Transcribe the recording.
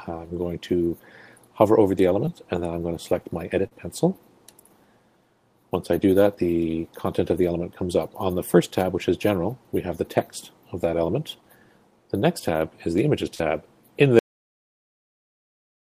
I'm going to hover over the element, and then I'm going to select my edit pencil. Once I do that, the content of the element comes up. On the first tab, which is general, we have the text of that element. The next tab is the images tab. In